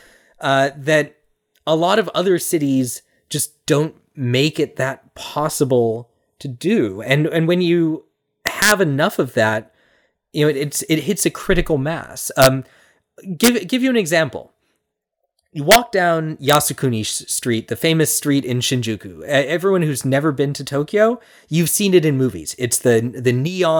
uh, that a lot of other cities just don't make it that possible to do. And and when you have enough of that, you know, it, it's it hits a critical mass. Um, give give you an example. You walk down Yasukuni Street, the famous street in Shinjuku. Everyone who's never been to Tokyo, you've seen it in movies. It's the the neon